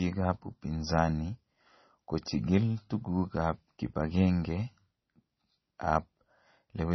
biik ab upinzani kochigil tuguuk ab kibang'eng'e ab